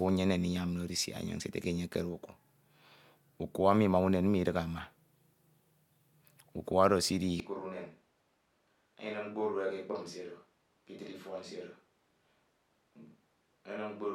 owu nnyemde ndinyam uku emi ma unen mmo idighe ama uku oro esidi ikud unen enyene mkpo esidude ke ekpib nsie oro ke itit ifuo nsie oro